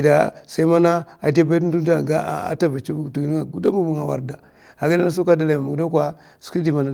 ngièè ada bèd ndo di ata ata vana agièè a ngasa èakwa a a dalay mamga skwi